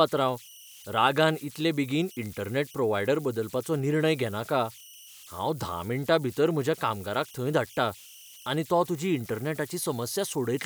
पात्रांव, रागान इतले बेगीन इंटरनॅट प्रोव्हायडर बदलपाचो निर्णय घेनाका, हांव धा मिण्टां भितर म्हज्या कामगाराक थंय धाडटा, आनी तो तुजी इंटरनॅटाची समस्या सोडयतलो.